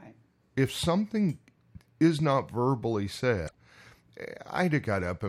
Right. If something is not verbally said, I'd have got up